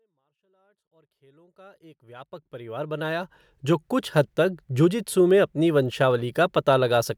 martial arts और खेलों का एक व्यापक परिवार बनाया जो कुछ हद तक जुजित्सु में अपनी वंशावली का पता लगा